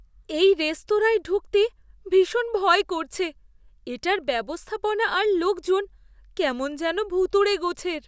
এই রেস্তোরাঁয় ঢুকতে ভীষণ ভয় করছে। এটার ব্যবস্থাপনা আর লোকজন কেমন যেন ভূতুড়ে গোছের।